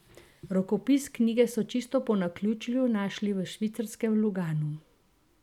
Rokopis knjige so čisto po naključju našli v švicarskem Luganu.